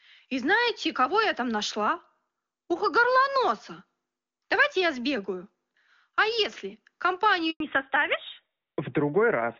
И знаете, кого я там нашла? Ухо горлоноса. Давайте я сбегаю. А если компанию не составишь? В другой раз,